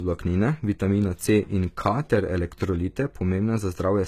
vlaknine, vitamina C in K ter elektrolite, pomembne za zdravje